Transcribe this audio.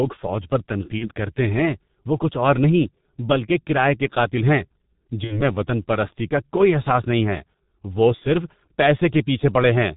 فوج پر تنقید کرتے ہیں وہ کچھ اور نہیں بلکہ کرایے کے قاتل ہیں جن میں وطن پرستی کا کوئی احساس نہیں ہے۔ وہ صرف پیسے کے پیچھے پڑے ہیں۔